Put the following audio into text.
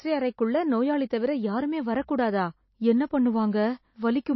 அறைக்குள்ள நோயாளி தவிர யாருமே வரக் கூடாதா? என்ன பண்ணுவாங்க? வலிக்குமா?